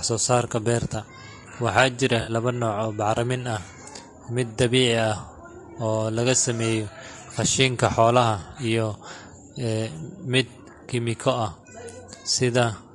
wax-soosaarka beerta. Waxaa jira laba nooc oo bacrimin ah: mid dabiici ah oo laga sameeyo qashinka xoolaha iyo dhirta, iyo mid kiimiko ah sida